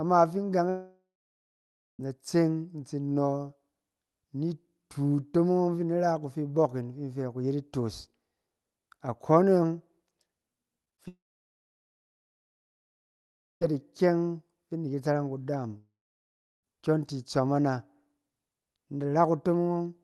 Ama fin in gang na tse in tsin nɔ nitu- itomong ɔng fi in di ra kufi kubɔk in, in fɛ i yet itos. Akone yɔng, fin ikyɛng fin in di ki tarang kudaam yɔng ti itsɔm ana. In da ra kutomong ɔng,